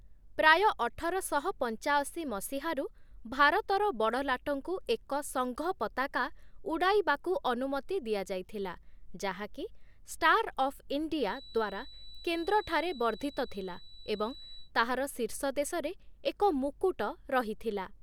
ପ୍ରାୟ ଅଠରଶହ ପଞ୍ଚାଅଶୀ ମସିହାରୁ, ଭାରତର ବଡ଼ଲାଟଙ୍କୁ ଏକ ସଂଘ ପତାକା ଉଡ଼ାଇବାକୁ ଅନୁମତି ଦିଆଯାଇଥିଲା ଯାହାକି, 'ଷ୍ଟାର୍ ଅଫ୍ ଇଣ୍ଡିଆ' ଦ୍ଵାରା କେନ୍ଦ୍ରଠାରେ ବର୍ଦ୍ଧିତ ଥିଲା ଏବଂ ତାହାର ଶୀର୍ଷ ଦେଶରେ ଏକ ମୁକୁଟ ରହିଥିଲା